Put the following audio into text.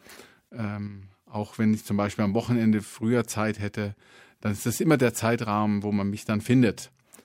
Ähm, auch wenn ich zum Beispiel am Wochenende früher Zeit hätte, dann ist das immer der Zeitrahmen, wo man mich dann findet.